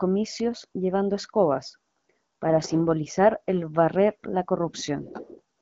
comicios llevando escobas, para simbolizar el "barrer la corrupción".